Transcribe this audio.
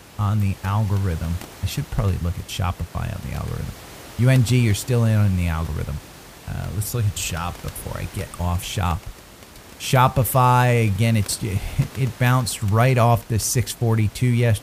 on the algorithm. I should probably look at Shopify on the algorithm. UNG, you're still in on the algorithm. Uh, let's look at Shop before I get off Shop. Shopify again, it's it bounced right off the 642 yesterday